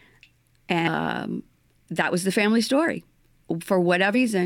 And um, that was the family story. For whatever reason,